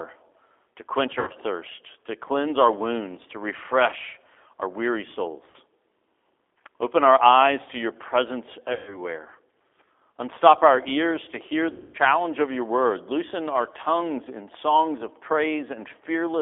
to quench thirst, to cleanse our wounds, to refresh our weary souls. Open our eyes to your presence everywhere. Unstop our ears to hear challenge of your word. Loosen our tongues in songs of praise and fearless